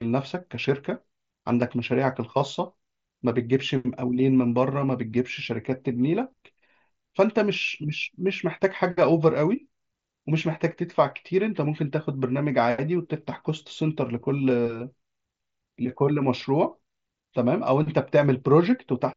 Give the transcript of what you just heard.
لنفسك كشركه عندك مشاريعك الخاصه ما بتجيبش مقاولين من بره ما بتجيبش شركات تبني لك فانت مش مش مش محتاج حاجه اوفر قوي ومش محتاج تدفع كتير انت ممكن تاخد برنامج عادي وتفتح كوست سنتر لكل لكل مشروع تمام او انت بتعمل بروجكت وتحت